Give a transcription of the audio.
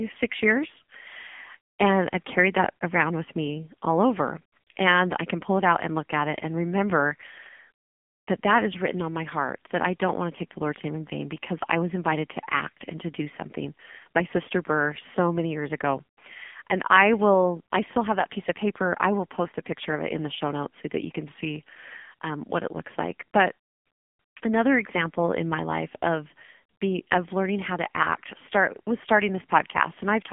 years. And I've carried that around with me all over. And I can pull it out and look at it and remember that that is written on my heart that I don't want to take the Lord's name in vain because I was invited to act and to do something by Sister Burr so many years ago. And I will, I still have that piece of paper. I will post a picture of it in the show notes so that you can see um, what it looks like. But another example in my life of be of learning how to act start was starting this podcast, and I've